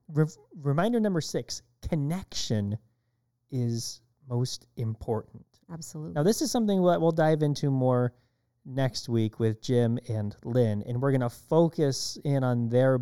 re- reminder number six, connection is most important. Absolutely. Now, this is something that we'll dive into more next week with Jim and Lynn. And we're going to focus in on their